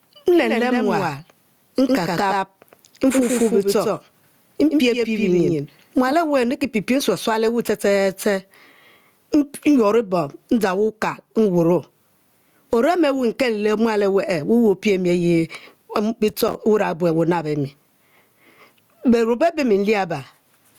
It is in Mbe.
lem lem myak, nkab kbb mfuo fuo, tuofu bitchong mpie pie biyin mual awe nriki pipie sual sualvewu ste ste ste nyuor bom ndzang wukal nwuro, orem awu nkelo le mual aweh e’ yi wurang abue wunabo mi, beruob abe mi nlie aba